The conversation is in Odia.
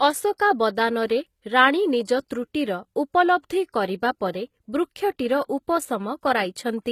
ଅଶୋକାବଦାନ'ରେ, ରାଣୀ ନିଜ ତ୍ରୁଟିର ଉପଲବ୍ଧି କରିବା ପରେ, ବୃକ୍ଷଟିର ଉପଶମ କରାଇଛନ୍ତି ।